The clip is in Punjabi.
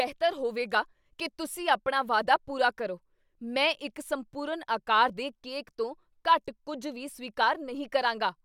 ਬਿਹਤਰ ਹੋਵੇਗਾ ਕੀ ਤੁਸੀਂ ਆਪਣਾ ਵਾਅਦਾ ਪੂਰਾ ਕਰੋ। ਮੈਂ ਇੱਕ ਸੰਪੂਰਨ ਆਕਾਰ ਦੇ ਕੇਕ ਤੋਂ ਘੱਟ ਕੁੱਝ ਵੀ ਸਵੀਕਾਰ ਨਹੀਂ ਕਰਾਂਗਾ।